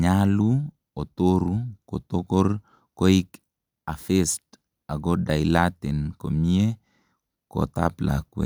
manyalu otoru kotokor koik effaced ako dilaten komie kotab lakwet